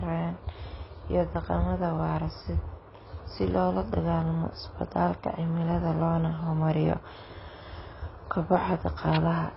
cagaaran iyo dhaqamada waara si loola dagaalamo isbadalka cimilada loona hormariyo koboca dhaqaalaha.